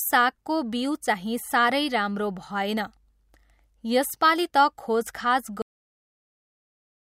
सागको बिउ चाहिँ साह्रै राम्रो भएन। यसपालि त खोजखाज छ।